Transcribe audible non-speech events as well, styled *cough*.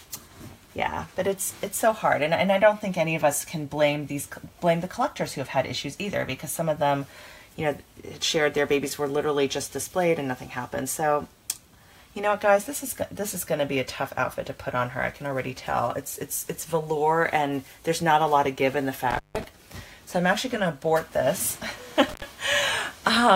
yeah, but it's it's so hard, and and I don't think any of us can blame these blame the collectors who have had issues either, because some of them you know, shared their babies were literally just displayed and nothing happened. So, you know what, guys, this is this is going to be a tough outfit to put on her. I can already tell. It's it's it's velour and there's not a lot of give in the fabric. So I'm actually going to abort this. *laughs*